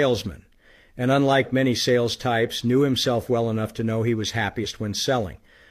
salesman and unlike many sales types, knew himself well enough to know he was happiest when selling.